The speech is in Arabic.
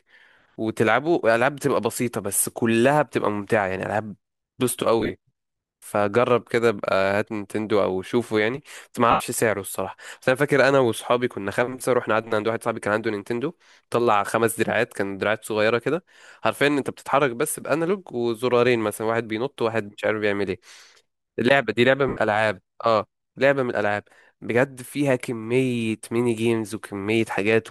وتلعبوا العاب بتبقى بسيطه بس كلها بتبقى ممتعه يعني العاب بوستو قوي فجرب كده بقى هات نينتندو او شوفه يعني بس ما اعرفش سعره الصراحه بس انا فاكر انا واصحابي كنا خمسه رحنا قعدنا عند واحد صاحبي كان عنده نينتندو طلع خمس دراعات كان دراعات صغيره كده حرفيا انت بتتحرك بس بانالوج وزرارين مثلا واحد بينط وواحد مش عارف بيعمل ايه اللعبه دي لعبه من الالعاب اه لعبه من الالعاب بجد فيها كمية ميني جيمز وكمية حاجات